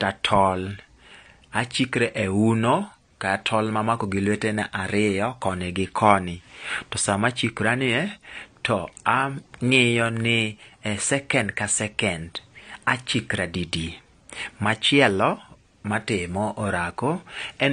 tol achikra e uno kata tol mamako gi lwete na ariyo koni gi koni. To sama chikra nie en ni e sekend ka sekend achikra didi. Machielo matimo orako en